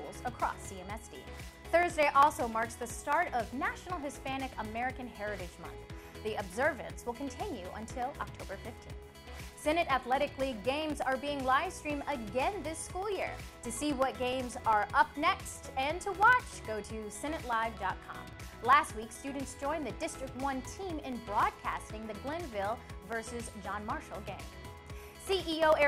schools across CMSD. Thursday also marks the start of National Hispanic American Heritage Month. The observance will continue until October 15th. Senate Athletic League games are being live streamed again this school year. To see what games are up next and to watch, go to senatelive.com. Last week, students joined the District 1 team in broadcasting the Glenville versus John Marshall game. CEO